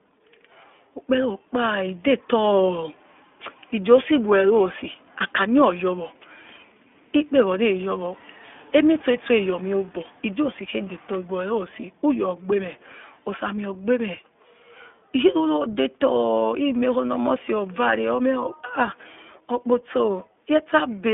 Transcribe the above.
ukpe okpa idelo ijusi wero osi akanya eyowor ikpeghoro eyorior emetorso eyor meobor ijoalhe detor iwero osi uya ogbemeh osami ogbemeh okheruror detor or imiekhonomosi ovare orine ha okpatso yetsabe